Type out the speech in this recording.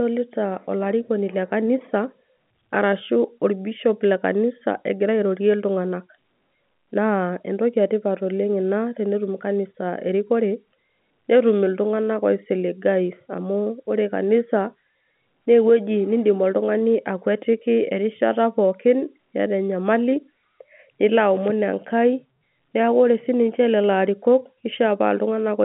kadolita olarikoni lekanisa, arashu orbishop lekanisa egira airorie iltung'anak. Naa entoki etipat oleng ena, tenetum kanisa erikore, netum iltung'anak oisiligayu, amu ore kanisa, newueji niidim oltung'ani akuetiki erishata pookin iyata enyamali, nilo aomon Enkai, neeku ore sininche lelo arikok, kishaa paa iltung'anak